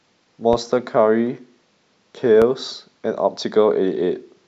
monster Curry Kiehl's and Optical eight eight